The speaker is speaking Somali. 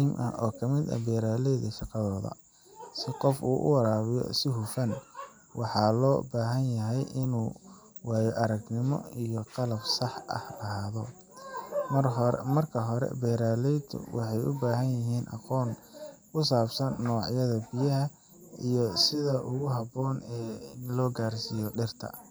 ah oo ka mid ah beeralayda shaqadooda. Si qof u waraabiyo si hufan, waxaa loo baahan yahay waayo aragnimo iyo qalab sax ah lahaado. Marka hore, beeraleyda waxay u baahan yihiin aqoon ku saabsan noocyada biyaha iyo sida ugu habboon ee loo gaarsiiyo dhirta.